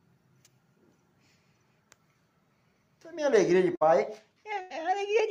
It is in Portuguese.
É minha alegria de pai é, é alegria de